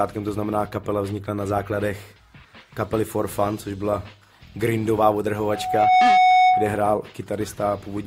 začátkem, to znamená kapela vznikla na základech kapely For Fun, což byla grindová odrhovačka, mm. kde hrál kytarista a původní